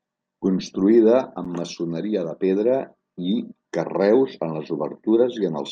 Construïda amb maçoneria de pedra i, carreus en les obertures i en els